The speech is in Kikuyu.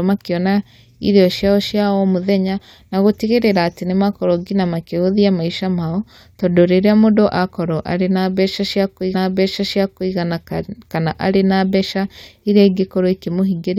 makĩona irio ciao cia o mũthenya, na gũtigĩrĩra atĩ nĩ makorwo ngina makĩhũthia maica mao. Tondũ rĩrĩa mũndũ akorwo arĩ na mbeca cia kũigana kana arĩ na mbeca irĩa ingĩkorwo ikĩmũhingĩria